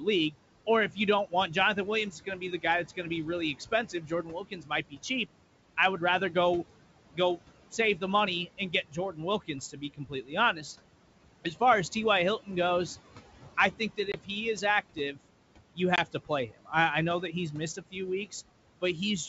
league, or if you don't want Jonathan Williams is going to be the guy that's going to be really expensive. Jordan Wilkins might be cheap. I would rather go go save the money and get Jordan Wilkins to be completely honest. As far as T.Y. Hilton goes, I think that if he is active, you have to play him. I, I know that he's missed a few weeks, but he's